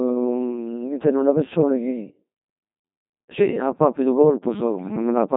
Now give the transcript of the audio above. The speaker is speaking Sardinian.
mi intendo una pessone chi, si apo appidu colpos, nd'apo